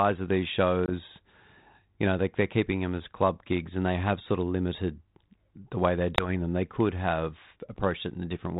size of these shows, you know, they, they're keeping them as club gigs and they have sort of limited the way they're doing them. They could have approached it in a different